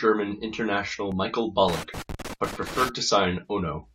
German international Michael Ballack but preferred to sign Ono.